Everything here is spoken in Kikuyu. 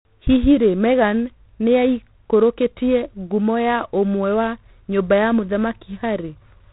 Hihi rĩ Meghan nĩaikũrũkĩtie ngumo ya ũmwe wa nyũmba ya mũthamaki Harry?